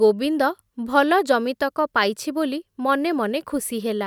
ଗୋବିନ୍ଦ ଭଲ ଜମିତକ ପାଇଛି ବୋଲି, ମନେ ମନେ ଖୁସି ହେଲା